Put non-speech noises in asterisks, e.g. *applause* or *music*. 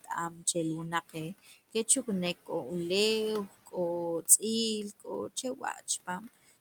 am che li wunaq kechukneem *noise* k'o uleew, k'o tz'iil, k'o chewa' chipaam